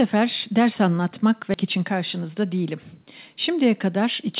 sefer ders anlatmak için karşınızda değilim. Şimdiye kadar